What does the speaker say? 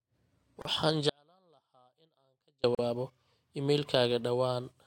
waxaan jawaabo iimaylkayga dhawaan